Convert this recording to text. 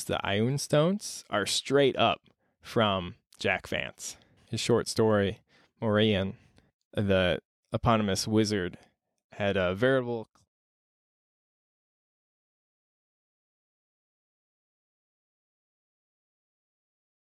the Ioun Stones, are straight up from Jack Vance. His short story, Morreion, the eponymous wizard, had a veritable cloud of stones that followed them about at all times. And the, uh, Gygax had gotten permission from Vance to use,